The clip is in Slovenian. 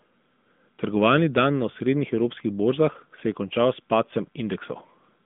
Trgovalni dan na osrednjih evropskih borzah se je končal s padcem indeksov.